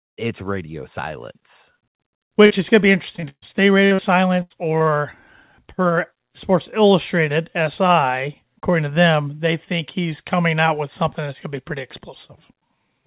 it's radio silence which is going to be interesting to stay radio silence or per sports illustrated si according to them they think he's coming out with something that's going to be pretty explosive